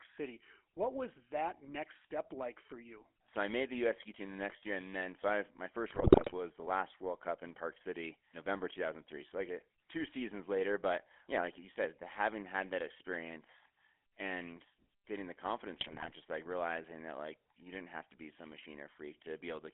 City. What was that next step like for you? So I made the U.S. ski team the next year, and then so I my first World Cup was the last World Cup in Park City, November 2003. So like uh, two seasons later, but yeah, like you said, having had that experience and getting the confidence from that, just like realizing that like you didn't have to be some machine or freak to be able to